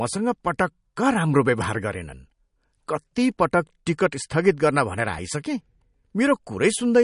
मसँग पटक्क राम्रो व्यवहार गरेनन्। कति पटक टिकट स्थगित गर्न भनेर आइसकेँ, मेरो कुरै सुन्दैनन्!